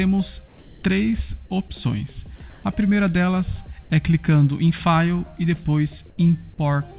temos três opções. A primeira delas é clicando em File e depois Import